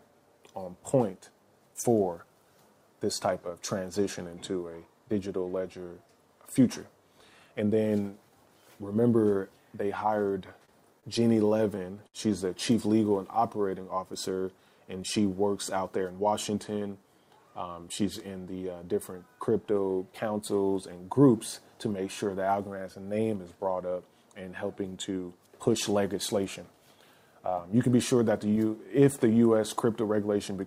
on point for this type of transition into a digital ledger future. And then remember they hired Jeannie Levin. She's the chief legal and operating officer, and she works out there in Washington. Um, she's in the uh, different crypto councils and groups to make sure the Algorand name is brought up and helping to push legislation. Um, you can be sure that the U- if the U.S. crypto regulation